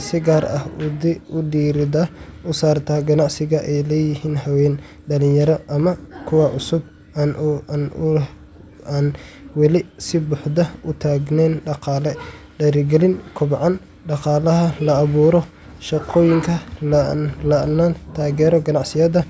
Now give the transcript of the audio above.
si gaar ah diiradda u saartaa ganacsiyada ay leeyihiin haween, dhalinyaro, ama kuwa cusub oo aan weli si buuxda u taagnaan dhaqaale ahaan. Ujeedada amaahdan ayaa ah in la dhiirrigeliyo kobaca dhaqaalaha, la abuuro shaqooyin, lana taageero ganacsiyada